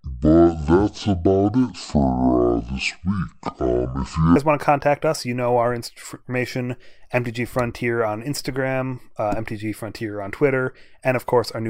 But that's about it for uh, this week. Um, if you guys want to contact us, you know our information MTG Frontier on Instagram, uh, MTG Frontier on Twitter, and of course our new